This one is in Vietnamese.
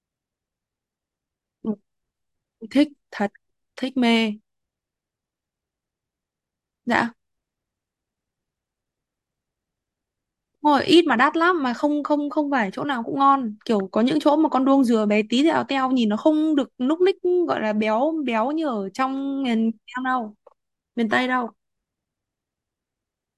Ừ, thích thật thích mê dạ Rồi, ít mà đắt lắm mà không không không phải chỗ nào cũng ngon kiểu có những chỗ mà con đuông dừa bé tí thì ao teo nhìn nó không được núc ních gọi là béo béo như ở trong miền Nam đâu miền Tây đâu